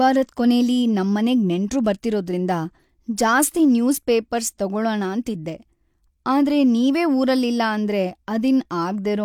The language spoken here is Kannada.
ವಾರದ್‌ ಕೊನೇಲಿ ನಮ್ಮನೆಗ್‌ ನೆಂಟ್ರು ಬರ್ತಿರೋದ್ರಿಂದ ಜಾಸ್ತಿ ನ್ಯೂಸ್‌ ಪೇಪರ್ಸ್‌ ತಗೊಳಣಾಂತಿದ್ದೆ, ಆದ್ರೆ ನೀವೇ ಊರಲ್ಲಿಲ್ಲ ಅಂದ್ರೆ ಅದಿನ್ನು ಆಗ್ದೇರೋ